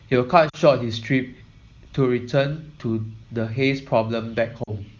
he will cut short his trip to return to the haze problem back home